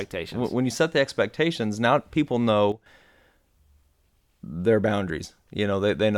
expectations. When you set the expectations, now people know their boundaries. You know, they they